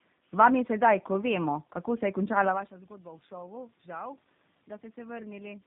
Vam je sedaj, ko vemo, kako se je končala vaša zgodba v šovu, žal, da ste vrnili?